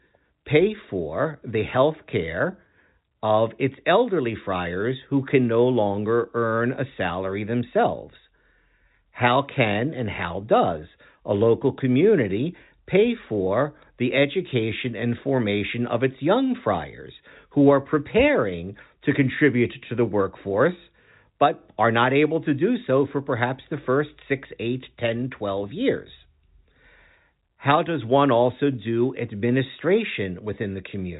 pay for the health care of its elderly friars who can no longer earn a salary themselves? How can and how does a local community pay for the education and formation of its young friars who are preparing to contribute to the workforce but are not able to do so for perhaps the first 6, 8, 10, 12 years. How does one also do administration within the community?